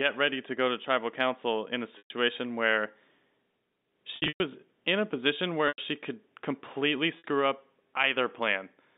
get ready to go to tribal council in a situation where she was in a position where she could completely screw up either plan.